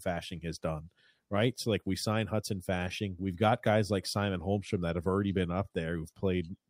Fasching has done, right? So like we sign Hudson Fasching, we've got guys like Simon Holmstrom that have already been up there who've played,